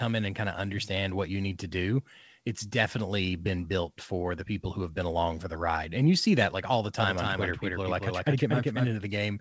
come in and kind of understand what you need to do it's definitely been built for the people who have been along for the ride. And you see that like all the time on Twitter. People are like, I tried to get my friend into the game